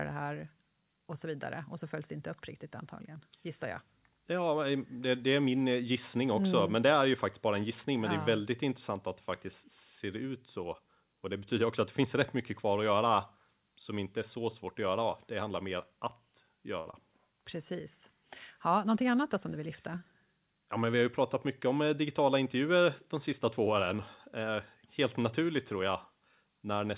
det här och så vidare. Och så följs det inte upp riktigt antagligen, gissar jag. Ja, det, är min eh, gissning också, mm. men det är ju faktiskt bara en gissning. Men ja. det är väldigt intressant att det faktiskt ser ut så. Och det betyder också att det finns rätt mycket kvar att göra som inte är så svårt att göra. Det handlar mer att göra. Precis. Ja, någonting annat då som du vill lyfta? Ja, men vi har ju pratat mycket om eh, digitala intervjuer de sista två åren. Eh, helt naturligt tror jag, när